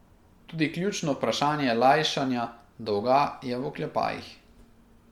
Tudi ključno vprašanje lajšanja dolga je v oklepajih.